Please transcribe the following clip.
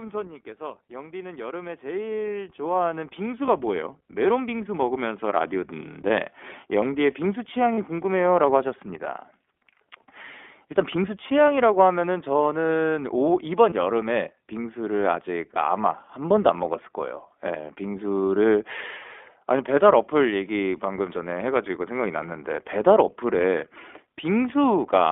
주은서님께서 영디는 여름에 제일 좋아하는 빙수가 뭐예요? 메론 빙수 먹으면서 라디오 듣는데 영디의 빙수 취향이 궁금해요라고 하셨습니다. 일단 빙수 취향이라고 하면은 저는 오, 이번 여름에 빙수를 아직 아마 한 번도 안 먹었을 거예요. 예, 빙수를 아니 배달 어플 얘기 방금 전에 해가지고 생각이 났는데 배달 어플에 빙수가